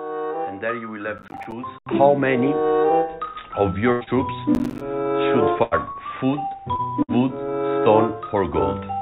and there you will have to choose how many of your troops should farm food, wood, stone or gold.